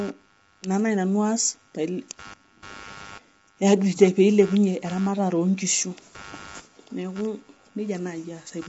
ina naai nanu aas pail e agritech peilepunyie eramatare onkishu neeku nejia naaji aas